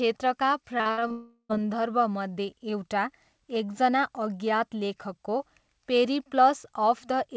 क्षेत्रका प्रारम्भिक सन्दर्भमध्ये एउटा, एकजना अज्ञात लेखकको 'पेरिप्लस अफ द